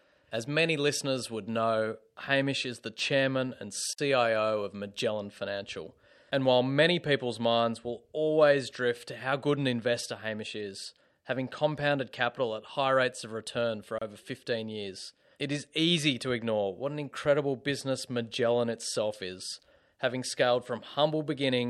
As many listeners would know, Hamish is the chairman and CIO of Magellan Financial. And while many people's minds will always drift to how good an investor Hamish is, having compounded capital at high rates of return for over 15 years, it is easy to ignore what an incredible business Magellan itself is having scaled from humble beginnings